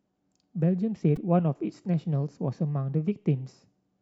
Belgium said one of its nationals was among the victims